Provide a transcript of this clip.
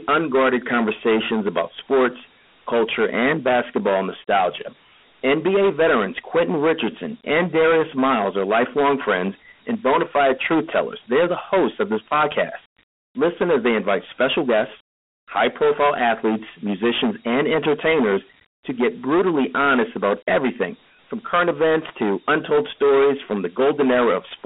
unguarded conversations about sports, culture, and basketball nostalgia. NBA veterans Quentin Richardson and Darius Miles are lifelong friends and bona fide truth tellers. They're the hosts of this podcast. Listen as they invite special guests, high profile athletes, musicians, and entertainers to get brutally honest about everything from current events to untold stories from the golden era of